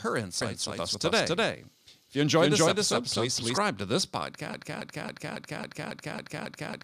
her insights with us today. If you enjoyed this episode, please subscribe to this podcast,